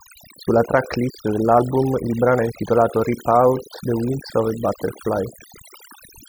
Sulla tracklist dell'album il brano è intitolato Rip Out the Wings of a Butterfly.